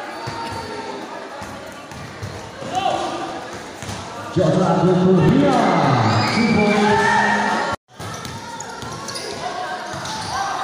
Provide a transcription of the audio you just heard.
jogador do Rio, que foi